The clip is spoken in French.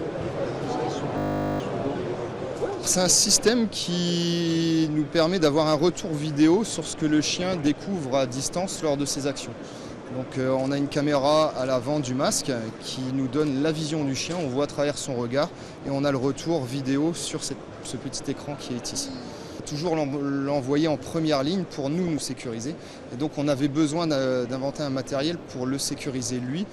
C'est un système qui nous permet d'avoir un retour vidéo sur ce que le chien découvre à distance lors de ses actions. Donc euh, on a une caméra à l'avant du masque qui nous donne la vision du chien, on voit à travers son regard et on a le retour vidéo sur ce petit écran qui est ici. Toujours l'envoyer en première ligne pour nous nous sécuriser. Et donc on avait besoin d'inventer un matériel pour le sécuriser lui